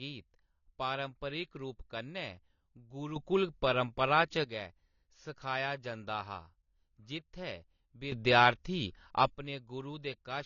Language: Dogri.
संगीत पारंपरिक रूप कन्नै गुरुकुल परपंरा च गै सिखाया जंदा हा, जित्थै विद्यार्थी अपने गुरू दे कश